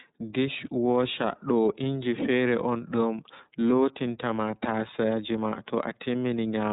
Dishwasher dum do inji fere on dum lotintama taasaje ma toa timmini